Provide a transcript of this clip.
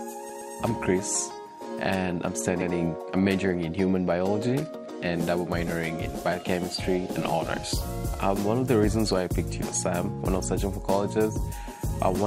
I'm Chris and I'm studying, I'm majoring in human biology and double minoring in biochemistry and honors. Um, one of the reasons why I picked USM when I was searching for colleges, uh, one